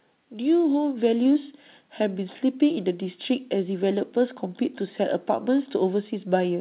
new home values have been slipping in the district as developers compete to sell apartments to overseas buyers